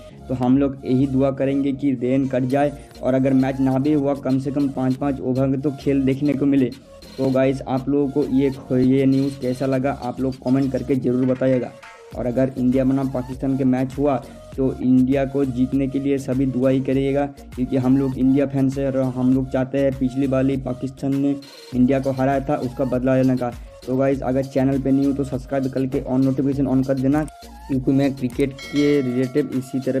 तो हम लोग यही दुआ करेंगे कि रेन कट जाए और अगर मैच ना भी हुआ कम से कम पाँच पाँच ओवर तो खेल देखने को मिले तो गाइस आप लोगों को ये ये न्यूज़ कैसा लगा आप लोग कमेंट करके ज़रूर बताइएगा और अगर इंडिया बनाम पाकिस्तान के मैच हुआ तो इंडिया को जीतने के लिए सभी दुआ ही करिएगा क्योंकि हम लोग इंडिया फैंस हैं और हम लोग चाहते हैं पिछली ही पाकिस्तान ने इंडिया को हराया था उसका बदला लेने का तो गाइज अगर चैनल पे नहीं हो तो सब्सक्राइब करके ऑन नोटिफिकेशन ऑन कर देना क्योंकि मैं क्रिकेट के रिलेटेड इसी तरह